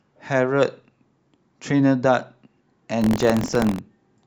Harold Trinidad and Jensen